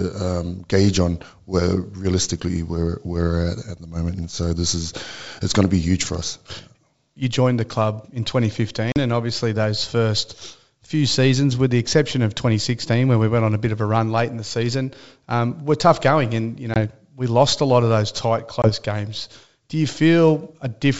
um, gauge on where realistically where we're at at the moment. And so this is it's going to be huge for us. You joined the club in 2015, and obviously those first few seasons, with the exception of 2016, where we went on a bit of a run late in the season, um, were tough going, and you know we lost a lot of those tight, close games. Do you feel a different